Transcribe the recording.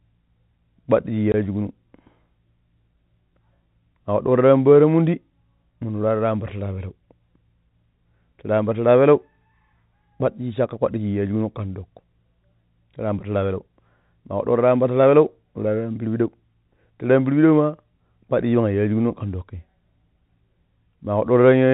kpadiji yajukunung ma ƙpadɗuƙe tere an patiran mindi nnuma ru tere an patirapelu tere an patira pelau kpaɗiji shaka kpaɗiji yajukunung kan ɗoƙ tere an patira peleu ma kpaɗuƙo nin tere and patira palau mu tere an patira peleu minu nuwa tere an pirpiɗaui tere an prpiɗauma ƙpadiji yajukunung kan ɗoƙi ma kwadugo renree